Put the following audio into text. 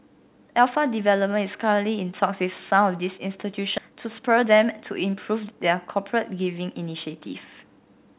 Alpha Development is currently in talks with some of these institutions to spur them to improve their corporate giving initiatives